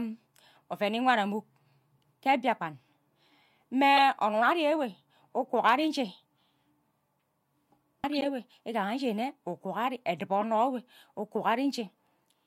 oven iwan anmuk ke mbiakpan mme onun ari enwe ukwo ari nje ari enuhe nne igwo arai edibo anne owe ukwok ari nje